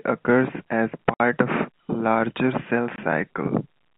occurs as part of a larger cell cycle.